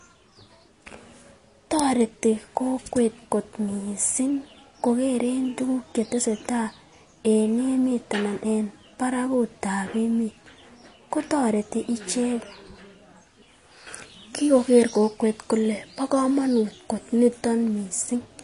toreti kokwet kot mising, kogeren tuguk che testeai en emet anan en barakut ab emet. Kotoreti icheket kigoker kokwet kole bo komonut kot nito mising